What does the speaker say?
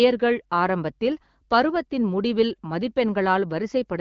பெயர்கள் ஆரம்பத்தில் பருவத்தின் முடிவில் மதிப்பெண்களால்